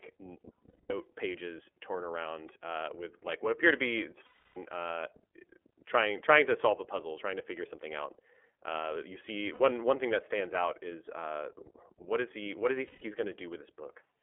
n- note pages torn around uh, with like what appear to be someone uh, trying trying to solve a puzzle, trying to figure something out. Uh, you see one one thing that stands out is uh, what is he what does he he's going to do with this book?